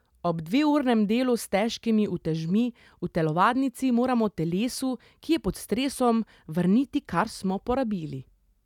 Ob dveurnem delu s težkimi utežmi v telovadnici moramo telesu, ki je pod stresom, vrniti, kar smo porabili.